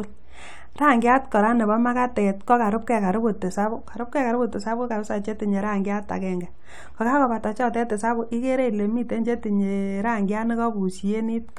rankiat koraa nebo makatet ko karub gee karibu tisabu karub gee karibu tisabu chetindoi rangiat agenge kokakobata chotet tisabu ikere ile mii chetinye rangiat nekobushenit